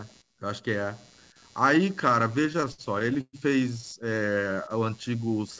eu acho que é. Aí, cara, veja só, ele fez é, o antigo